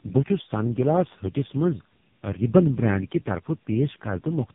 بہٕ چھس sunglass ہٹس منٛز رےبن برانڈ کہ طرفہٕ پیش کردٕ